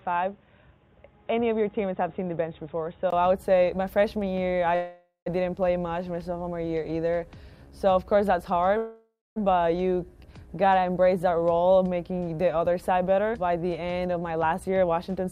5, any of your teammates have seen the bench before. So I would say my freshman year, I didn't play much, my sophomore year either. So of course that's hard, but you gotta embrace that role of making the other side better. By the end of my last year at Washington